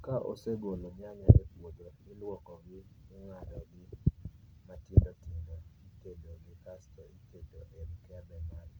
Ka osegol nyanya e puodho, iluoko gi, ing'ado gi matindo tindo, itedo gi kasto iketo e mkebe mar